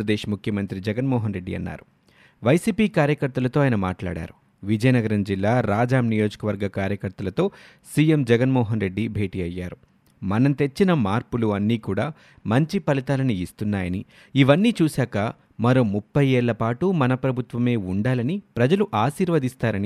ఆంధ్రప్రదేశ్ ముఖ్యమంత్రి జగన్మోహన్ రెడ్డి అన్నారు వైసీపీ కార్యకర్తలతో ఆయన మాట్లాడారు విజయనగరం జిల్లా రాజాం నియోజకవర్గ కార్యకర్తలతో సీఎం జగన్మోహన్ రెడ్డి భేటీ అయ్యారు మనం తెచ్చిన మార్పులు అన్నీ కూడా మంచి ఫలితాలను ఇస్తున్నాయని ఇవన్నీ చూశాక మరో ముప్పై ఏళ్ల పాటు మన ప్రభుత్వమే ఉండాలని ప్రజలు ఆశీర్వదిస్తారని